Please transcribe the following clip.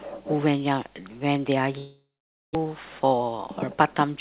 when you're when they're for a part time